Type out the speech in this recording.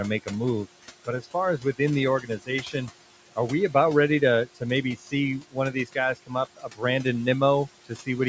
to make a move. But as far as within the organization, are we about ready to, to maybe see one of these guys come up, a Brandon Nimmo, to see what